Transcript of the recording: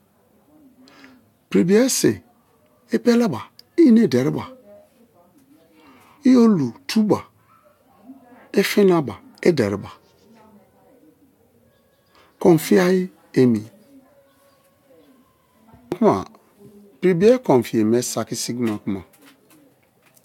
pri bio sin i peleba, i ine deriba i olu tu ba i finaba, i̱ deriba kon fiyeme saki sigimakuma